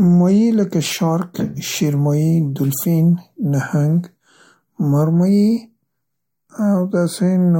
مایی، لکه شارک، شیرمایی ، دلفین، نهنګ، مارمایی، او داسې